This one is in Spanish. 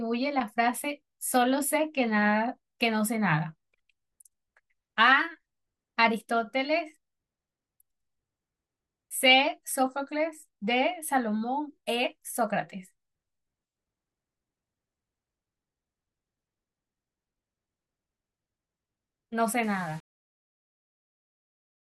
atribuye la frase solo sé que nada, que no sé nada? A, Aristóteles, C, Sófocles, D, Salomón, E, Sócrates. No sé nada. Ajá.